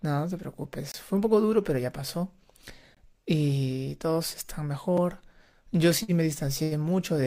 No, no te preocupes. Fue un poco duro, pero ya pasó. Y todos están mejor. Yo sí me distancié mucho de